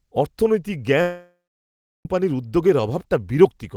অর্থনৈতিক জ্ঞান কোম্পানির উদ্যোগের অভাবটা বিরক্তিকর।